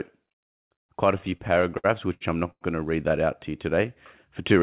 quite a few paragraphs, which I'm not going to read that out to you today for two